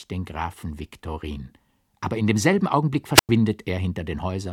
den Grafen Viktorin, aber in demselben Augenblick verschwindet er hinter den Häusern